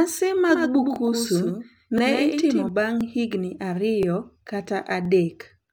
Nyasi mag Bukusu ne itimo bang` higni ariyo kata adek.